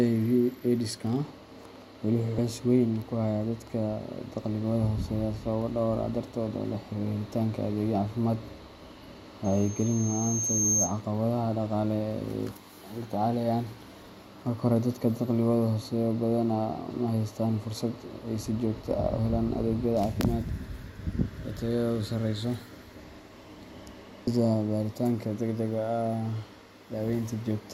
HIV/AIDSka weli wuxuu culays weyn ku hayaa dadka dakhligoodu hooseeyo sababo dhowr ah dartood oo la xiriira helitaanka adeegyo caafimaad, wacyigelin la’aanta, iyo caqabadaha dhaqaale ee ay la tacaalayaan. Marka hore, dadka dakhligoodu hooseeyo badanaa ma haystaan fursad ay si joogto ah helaan adeegyada caafimaad ee tayadoodu sarreyso, sida baaritaanka degdega ah, daaweynta joogtada